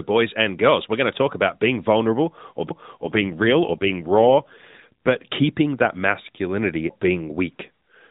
boys and girls. We're going to talk about being vulnerable or being real or being raw, but keeping that masculinity not being weak.